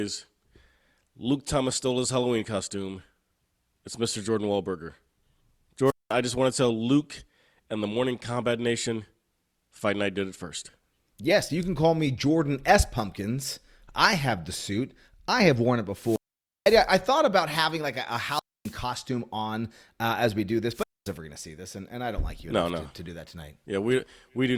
Luke Thomas stole his Halloween costume. It's Mr. Jordan Wahlberger. Jordan, I just want to tell Luke and the Morning Combat Nation, Fight Night did it first. Yes, you can call me Jordan S. Pumpkins. I have the suit. I have worn it I, thought about having like a, a costume on uh, as we do this, ever going to see this, and, and I don't like you no, no. To, to, do that tonight. Yeah, we we do